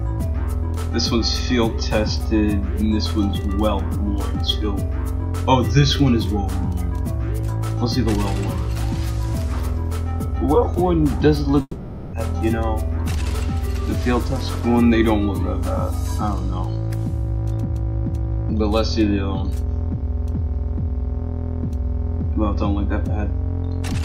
This one's field tested, and this one's well worn. It's field. Oh, this one is well worn. Let's see the well worn. well worn doesn't look bad, you know. The field test one, they don't look that bad. I don't know. But let's see the other one. Well, it don't look that bad.